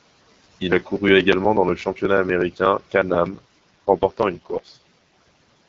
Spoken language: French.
Il a couru également dans le championnat américain CanAm, remportant une course.